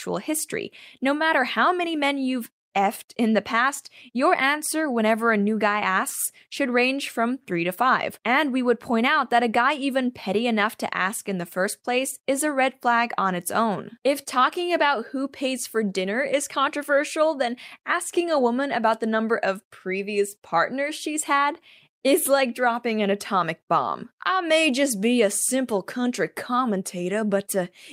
history, no matter how many men you've effed in the past, your answer whenever a new guy asks should range from 3 to 5. And we would point out that a guy even petty enough to ask in the first place is a red flag on its own. If talking about who pays for dinner is controversial, then asking a woman about the number of previous partners she's had is like dropping an atomic bomb. I may just be a simple country commentator, but uh,